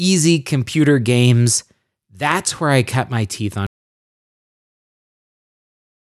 easy computer games. That's where I cut my teeth on 12